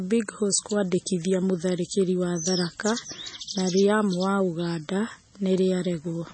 Big Haws kũawandĩkithia mũtharĩkĩri wa Tharaka na Liam wa Ũganda nĩ rĩa regwo.